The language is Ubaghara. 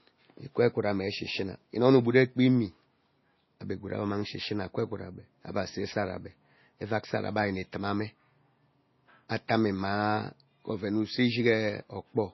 ikwa egwood ame shi shina, inoi ee igbud ekpa imie ebe gwood ebe ammang shi shina akwa egwood ebe, ebe see sara ebe evak sara ebe are utumane ate me mmaa oven usee ishighe okpoor